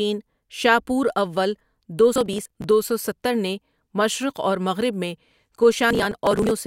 شاپور اول دو سو بیس دو سو ستر نے مشرق اور مغرب میں کوشانیان اور رومیوں